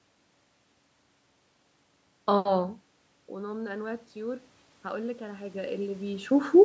اه ونوع من انواع الطيور هقول لك على حاجة اللي بيشوفه